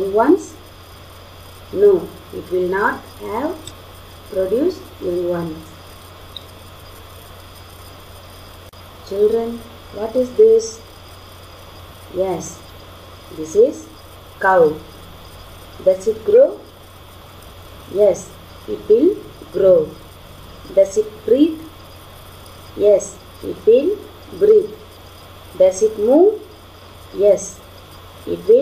young ones? No. It will not have produced young ones. Children, what is this? Yes, this is cow. Does it grow? Yes, it will grow. Does it breathe? Yes, it will breathe. Does it move? Yes, it will